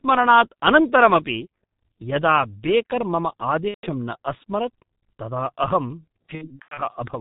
अनुस्मारणात् अनन्तरमपि यदा बेकर् मम आदेशं न अस्मरत् तदा अहं व्यग्रः अभवम्।